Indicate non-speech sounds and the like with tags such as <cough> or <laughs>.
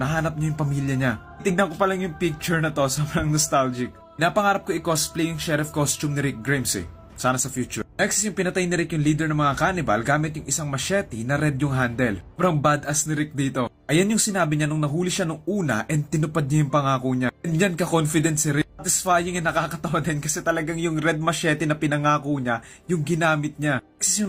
nahanap niya yung pamilya niya. Tignan ko pa lang yung picture na to, <laughs> sobrang nostalgic. Napangarap ko i-cosplay yung sheriff costume ni Rick Grimes eh. Sana sa future. Next yung pinatay ni Rick yung leader ng mga cannibal gamit yung isang machete na red yung handle. Parang badass ni Rick dito. Ayan yung sinabi niya nung nahuli siya nung una and tinupad niya yung pangako niya. And yan ka-confident si Rick. Satisfying and nakakatawa din kasi talagang yung red machete na pinangako niya, yung ginamit niya. Next yung